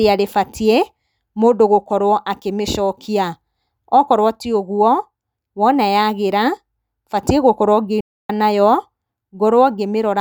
rĩbatiĩ mũndũ gũkorwo akĩmĩcokia. Okorwo tiũguo, wona yagĩra, batiĩ gũkorwo ngĩinũka nayo, ngorwo ngĩmĩrora